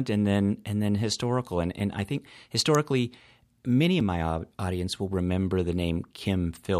and then and then historical. And and I think historically many of my audience will remember the name Kim